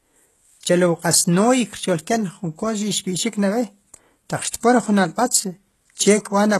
chelo'wu q'atz nooy xyolken nab'eey taq xpon re jun alb'atz che kb'aan